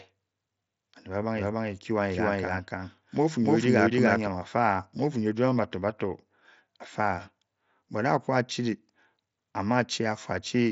ba wed ba bang ku le bang kang nuo for me odi ka kem eyam ofa mu ofu ne ogupong bator, pator ope ben ar bagua chil ba ma chi afo achi